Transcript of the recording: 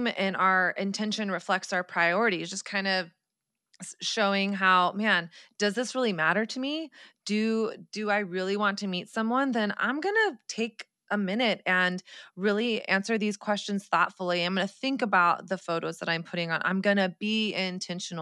and our intention reflects our priorities, just kind of showing how man does this really matter to me do do i really want to meet someone then i'm going to take a minute and really answer these questions thoughtfully. I'm going to think about the photos that I'm putting on. I'm going to be intentional.